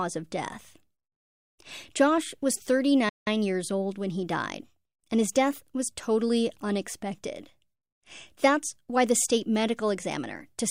of death. Josh was 39 years old when he died, and his death was totally unexpected. That's why the state medical examiner